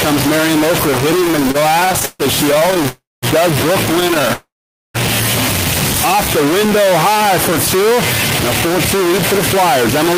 comes Marion Local hitting the glass as she always does, Brooke Winter Off the window high for two and a 4-2 lead for the Flyers. Emily